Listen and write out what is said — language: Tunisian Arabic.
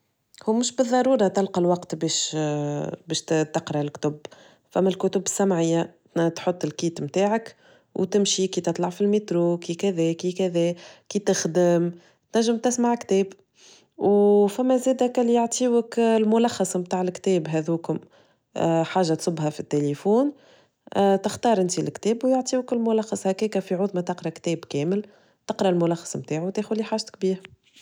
هو مش بضرورة تلقى الوقت باش باش تقرا الكتب، فما الكتب السمعية ان تحط الكيت متاعك وتمشي كي تطلع فالميترو كي كذا كي كذا كي تخدم تنجم تسمع كتاب أو فما زادا كان يعطيوك الملخص متاع الكتاب هاذوكوم حاجة تصبها فالتيليفون تختار إنتي الكتاب ويعطيوك الملخص هكاك في عوز ما تقرا كتاب كامل، تقرا الملخص متاعو وتاخد اللي حاجتك بيها.